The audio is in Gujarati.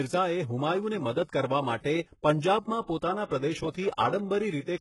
મિરઝાએ હુમાયુને મદદ કરવા માટે પંજાબમાં પોતાના પ્રદેશોથી આડંબરી રીતે